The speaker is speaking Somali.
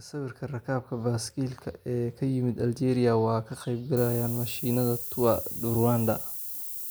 Sawirka, Rakaabka baaskiilka ee ka yimid Aljeeriya waa ka qeyb galayaan mashiinada Tour du Rwanda.